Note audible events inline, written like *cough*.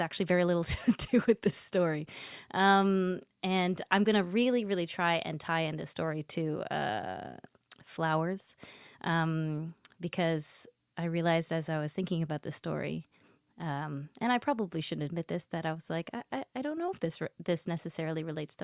actually very little *laughs* to do with this story. Um, and I'm going to really, really try and tie in this story to uh, flowers um, because I realized as I was thinking about the story, um, and I probably shouldn't admit this, that I was like, I, I, I don't know if this, re- this necessarily relates to